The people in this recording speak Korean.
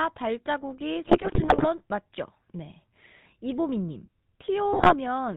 발자국이 새겨지는 건 맞죠? 네. 이보미님, 티오 하면